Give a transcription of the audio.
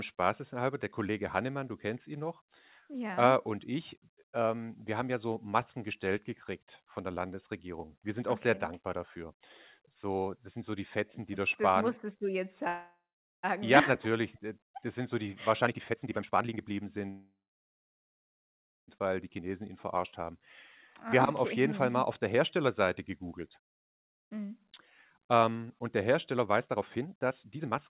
spaßeshalber, der Kollege Hannemann, du kennst ihn noch, ja. äh, und ich, ähm, wir haben ja so Masken gestellt gekriegt von der Landesregierung. Wir sind auch okay. sehr dankbar dafür. So, das sind so die Fetzen, die das, der Spahn. Das musstest du jetzt sagen. Ja, ne? natürlich. Das sind so die wahrscheinlich die Fetzen, die beim Spahn liegen geblieben sind, weil die Chinesen ihn verarscht haben. Wir ah, okay. haben auf jeden Fall mal mhm. auf der Herstellerseite gegoogelt. Mhm. Ähm, und der Hersteller weist darauf hin, dass diese Masken